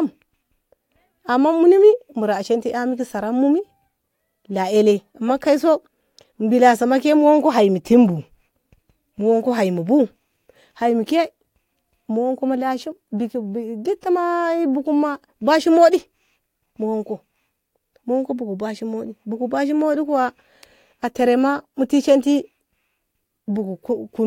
yam amman nino bi na rashen ti ka sara mu bi na elle munkaiso bila salake muande hai bu hai mi ke mu wanko ki lashim biki gid tama bashi moɗi mu wankau bashi muɗi buhu bashi wudi kuwa a tare ma mu tishanku buhu kunu